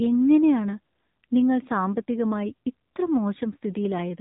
എങ്ങനെയാണ് നിങ്ങള്‍ സാമ്പത്തികമായി ഇത്ര മോശം സ്ഥിതിയിലായത്?